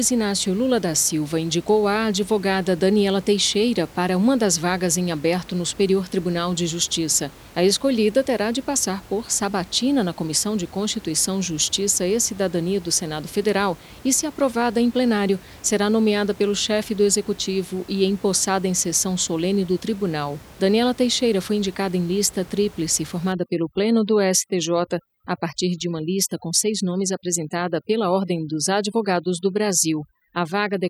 Inácio Lula da Silva indicou a advogada Daniela Teixeira para uma das vagas em aberto no Superior Tribunal de Justiça. A escolhida terá de passar por sabatina na Comissão de Constituição, Justiça e Cidadania do Senado Federal e, se aprovada em plenário, será nomeada pelo chefe do Executivo e empossada em sessão solene do tribunal. Daniela Teixeira foi indicada em lista tríplice formada pelo Pleno do STJ a partir de uma lista com seis nomes apresentada pela Ordem dos Advogados do Brasil. A vaga